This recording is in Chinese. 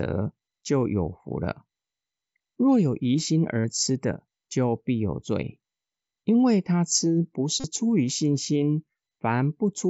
责，就有福了。若有疑心而吃的，就必有罪。因为他吃不是出于信心，凡不出